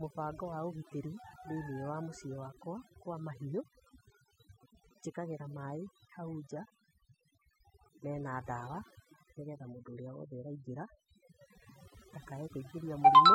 mũbango wa ũgitĩri thĩinĩ wa mũciĩ wakwa kwa mahiũ, njĩkagĩra maĩ hau nja mena ndawa, nĩgetha mũndũ ũrĩa wothe ũraingĩra, ndakae kwĩingĩria mũrimũ,